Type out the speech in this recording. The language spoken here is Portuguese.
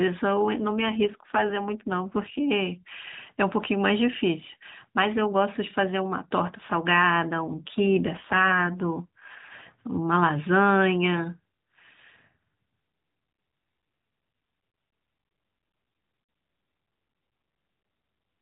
isso eu não me arrisco fazer muito não, porque é um pouquinho mais difícil. Mas eu gosto de fazer uma torta salgada, um quibe assado, uma lasanha.